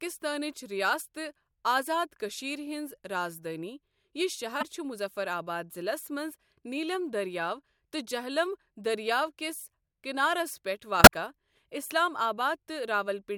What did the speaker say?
پٲکِستانؠچ ریاستہٕ آزاد کٔشیٖر ہَنٛز رازدٲنؠ یہِ شَہَر چھُ مظفر آباد ضِلَس مَنٛز نیٖلم دریاو تہٕ جہلم دریاو کِس کنارَس پؠٹھ واقع اِسلام آباد تہٕ راولپنڈی